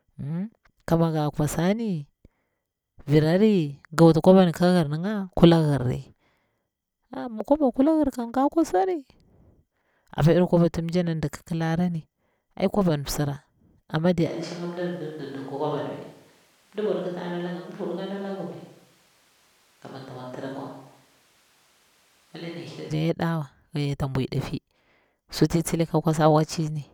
Ngm ka mi ga kwasani. virari giwut kwabani ka yirninga kula yirri an mi kwabang kula yir kam ga kwasari, apa iri kwaba ti mjana ndiki kilarani, ai kwaban msira, amma diya aɗi nshanga mda andir dikdik kwaban mai, mdi bwadukuta na langa mdi bwaduku ta nalag mai, ka manti mwantira kwang, wala ni yirni ya darawa kayata bwai diffi, suti tsili ka kwasa wacci